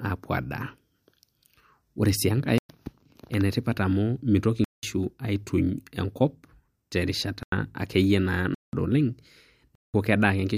apuo adaa. Ore sii enkae ene tipat amu mitoki nkishu aituny enkop terishata akeyie naa naado oleng', niaku kedaa ake nkishu